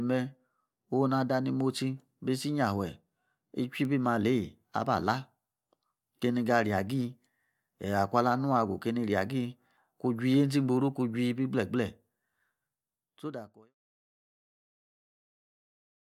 alime unn-ada nimotsi isi nya fe ijuibi malei aba alah keni gaa ria gi makwa la nu keni na gi kon juii enzi gboru kon juii bi gbie, gble so that ku oyoyei kon be na gble, gble